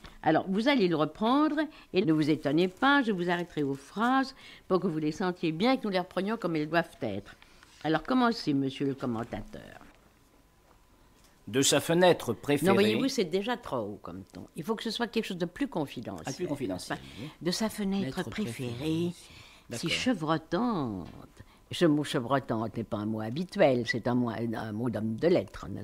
Alors, vous allez le reprendre et ne vous étonnez pas, je vous arrêterai aux phrases pour que vous les sentiez bien et que nous les reprenions comme elles doivent être. Alors, commencez, monsieur le commentateur. De sa fenêtre préférée. Non, voyez-vous, c'est déjà trop haut comme ton. Il faut que ce soit quelque chose de plus confidentiel. Ah, plus confidentiel. De sa fenêtre préférée, préférée si chevrotante ce mot chevrotante n'est pas un mot habituel, c'est un mot, d'homme de lettres, n'est-ce